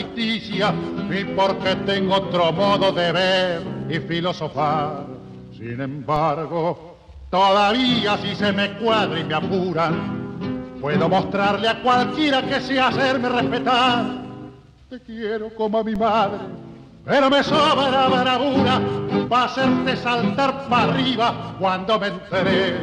ficticia y porque tengo otro modo de ver y filosofar. Sin embargo, todavía si se me cuadra y me apuran, puedo mostrarle a cualquiera que sea hacerme respetar. Te quiero como a mi madre, pero me sobra bravura para hacerte saltar para arriba cuando me enteré